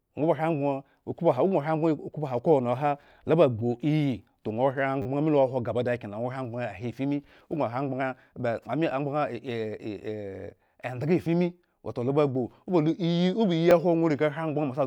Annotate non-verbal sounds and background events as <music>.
ogŋo ohre amgbaŋ okhpoaha kowoni oha lo ba gbuiyi, toh ŋwo ohre amgbaŋ eha efin mi, ogŋo hre amgbaŋ ba amineh <hesitation> endhga efin mi wato do ba gbu, obaiyiehwo riga ohre amgbaŋ moasizga